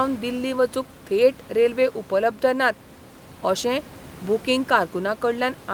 दिल्ली वचूंक थेट रेल्वे उपलब्ध नात अशें बुकींग कारकुनाकडल्यान